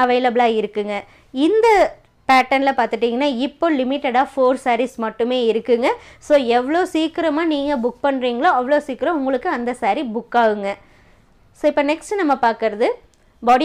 அவைலபிளாக இருக்குங்க இந்த பேட்டர்னில் பார்த்துட்டிங்கன்னா இப்போ லிமிட்டடாக ஃபோர் சாரீஸ் மட்டுமே இருக்குங்க ஸோ எவ்வளோ சீக்கிரமாக நீங்கள் புக் பண்ணுறீங்களோ அவ்வளோ சீக்கிரம் உங்களுக்கு அந்த சாரீ புக் ஆகுங்க ஸோ இப்போ நெக்ஸ்ட் நம்ம பார்க்குறது பாடி